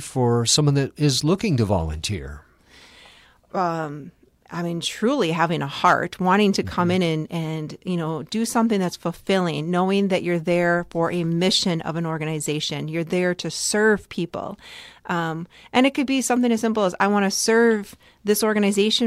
for someone that is looking to volunteer? Um, I mean, truly having a heart, wanting to come mm-hmm. in and, and, you know, do something that's fulfilling, knowing that you're there for a mission of an organization. You're there to serve people. Um, and it could be something as simple as I want to serve this organization